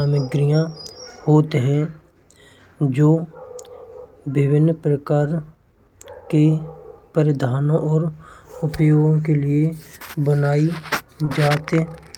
सामग्री होती है जो विभिन्न प्रकार के प्रयोजनों और उपयोगों के लिए बनाई जाती